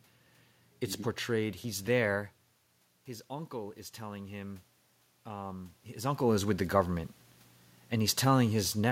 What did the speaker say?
it's mm-hmm. portrayed he's there his uncle is telling him, um, his uncle is with the government, and he's telling his